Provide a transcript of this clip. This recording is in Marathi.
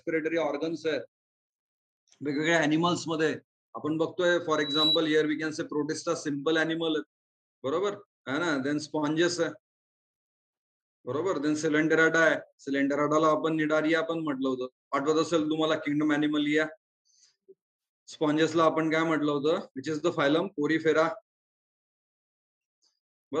रेस्पिरेटरी ऑर्गन्स आहेत वेगवेगळ्या अॅनिमल्स मध्ये आपण बघतोय for example here we can say protista simple animal बरोबर है ना देन स्पॉन्जेस आहे बरोबर देन सिलेंडेराडा आहे सिलेंडेराडाला आपण निडारिया पण म्हटलं होतं आठवत असेल तुम्हाला किंगडम अॅनिमलिया स्पॉन्जेसला आपण काय म्हटलं होतं विच इज द फायलम फेरा